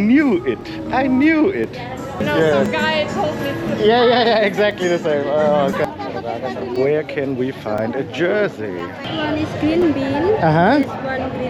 knew it. I knew it. No, yeah. some guy told me. To yeah, yeah, yeah, exactly the same. Oh, okay. Where can we find a jersey? One is green bean. Uh huh. This one green